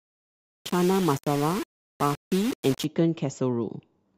Chana Masala Barfi and Chicken Casserole